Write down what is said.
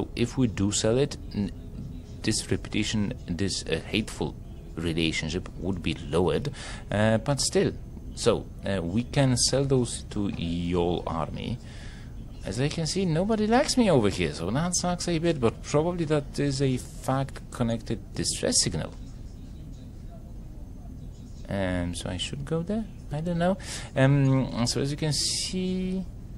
if we do sell it, this reputation, this uh, hateful relationship would be lowered, uh, but still, so uh, we can sell those to your army. As I can see, nobody likes me over here, so that sucks a bit, but probably that is a fact-connected distress signal. Um, so I should go there? I don't know. Um, so as you can see,